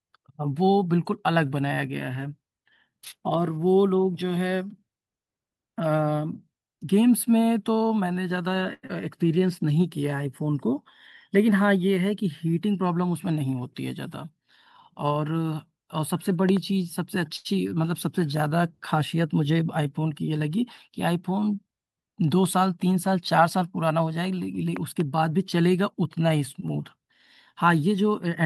वो बिल्कुल अलग बनाया गया है और वो लोग जो है गेम्स में तो मैंने ज़्यादा एक्सपीरियंस नहीं किया है आईफोन को लेकिन हाँ ये है कि हीटिंग प्रॉब्लम उसमें नहीं होती है ज़्यादा और और सबसे बड़ी चीज़ सबसे अच्छी मतलब सबसे ज़्यादा खासियत मुझे आईफोन की ये लगी कि आईफोन दो साल तीन साल चार साल पुराना हो जाएगा ले, ले, उसके बाद भी चलेगा उतना ही स्मूथ हाँ ये जो